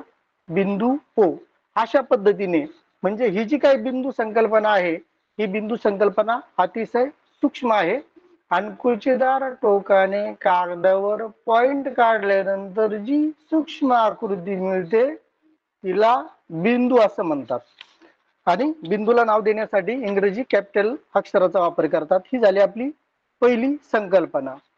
बिंदू ओ अशा पद्धतीने म्हणजे ही जी काही बिंदू संकल्पना आहे ही बिंदू संकल्पना अतिशय सूक्ष्म आहे अणकुचीदार टोकाने कागदावर पॉइंट काढल्यानंतर जी सूक्ष्म आकृती मिळते तिला बिंदू असं म्हणतात आणि बिंदूला नाव देण्यासाठी इंग्रजी कॅपिटल अक्षराचा वापर करतात ही झाली आपली पहिली संकल्पना